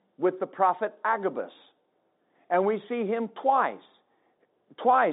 with the prophet Agabus. And we see him twice, twice